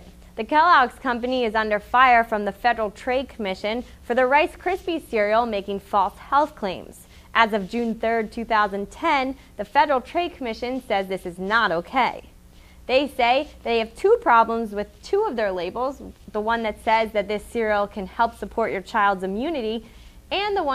The Kellogg's Company is under fire from the Federal Trade Commission for the Rice Krispies cereal making false health claims. As of June 3, 2010, the Federal Trade Commission says this is not okay. They say they have two problems with two of their labels, the one that says that this cereal can help support your child's immunity and the one